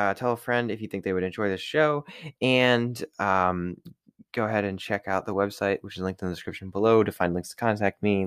tell a friend if you think they would enjoy this show, and um, go ahead and check out the website, which is linked in the description below, to find links to contact me,